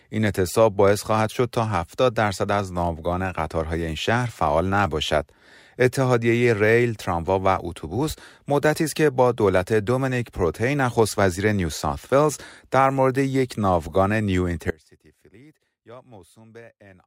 این اعتصاب باعث خواهد شد تا 70 درصد از ناوگان قطارهای این شهر فعال نباشد. اتحادیه ریل، تراموا و اتوبوس مدتی است که با دولت دومینیک پروتین نخست وزیر نیو ساوت ولز در مورد یک ناوگان نیو اینترسیتی